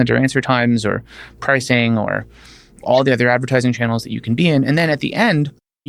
center answer times or pricing or all the other advertising channels that you can be in. And then at the end,